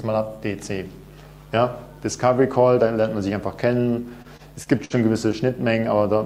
mal ab, DC. Ja? Discovery Call, da lernt man sich einfach kennen es gibt schon gewisse Schnittmengen, aber da